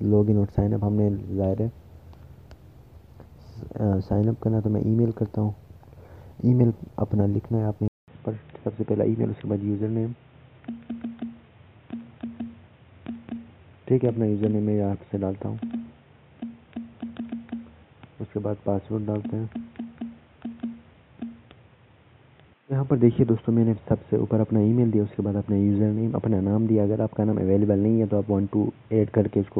log in और sign up हमने जाहिर है साइनअप करना तो मैं मेल करता हूँ ईमेल अपना लिखना है आपने यहाँ से पर सबसे पहला ईमेल उसके बाद यूज़र नेम ठीक है अपना यूज़र नेम मैं यहाँ से डालता हूँ उसके बाद पासवर्ड डालते हैं यहाँ पर देखिए दोस्तों मैंने सबसे ऊपर अपना ईमेल दिया उसके बाद अपना यूज़र नेम अपना नाम दिया अगर आपका नाम अवेलेबल नहीं है तो आप वन टू एड करके उसको